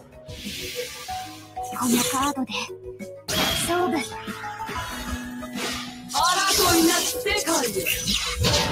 このカードで勝負争いなき世界で